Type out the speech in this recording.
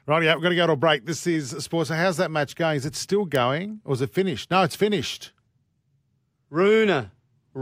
Right, yeah, we are going to go to a break. This is Sports. So how's that match going? Is it still going or is it finished? No, it's finished. Runa.